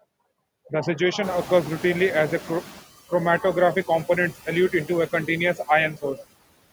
This situation occurs routinely as chromatographic components elute into a continuous ion source.